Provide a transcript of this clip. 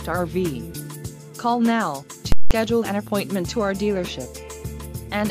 RV. Call now to schedule an appointment to our dealership. An